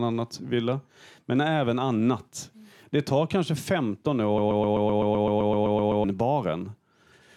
annat ville, men även annat. Det tar kanske 15 år vinbaren